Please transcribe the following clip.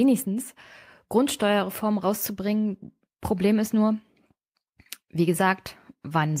wenigstens Grundsteuerreform rauszubringen. Problem ist nur, wie gesagt, wann